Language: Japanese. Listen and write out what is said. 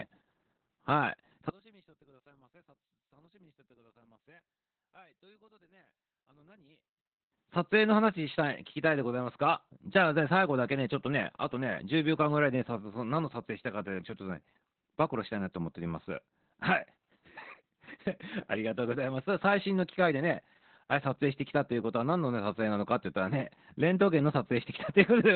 はい楽しみにしとってくださいませ楽しみにしとってくださいませはいということでねあの何撮影の話したい聞きたいでございますかじゃあ最後だけねちょっとねあとね10秒間ぐらいで、ね、何の撮影したかってちょっとね暴露したいなと思っておりますはい ありがとうございます最新の機械でねあれ撮影してきたということは何の、ね、撮影なのかって言ったらねレントゲンの撮影してきたということでご